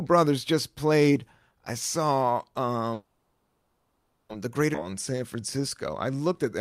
Brothers just played. I saw um, the Great Hall in San Francisco. I looked at, I followed them on